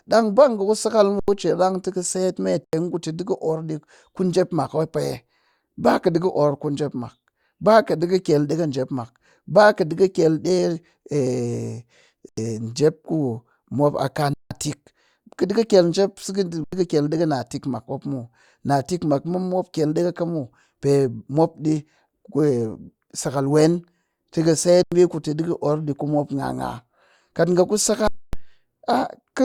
ɗang ba nga ku sakal muw ɓe cin a ran tɨ kɨ set me teng ɗi ku tɨ ɗikɨ orr ɗi ku njep mak mop'ee ba kɨ ɗikɨ orr ku njep mak ba kɨ ɗiƙ kyel ɗege njep mak, ba kɨ ɗikɨ kyel ɗee ɗege njep ku a ka natik kɨ ɗikɨ kyel sɨk kɨ ɗikɨ kyel ɗekge natik mak mop natik mak ma mop kyel ɗekge ka muw pe mop ɗi kwe sakal wen tɨ set ɓi tɨ ɗi kɨ orr ɗi kumop ŋga ŋga kat nga ku sakal kɨ